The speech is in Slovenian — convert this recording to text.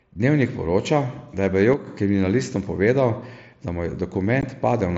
Dnevnik poroča, da je Bajuk kriminalistom povedal, da mu je dokument padel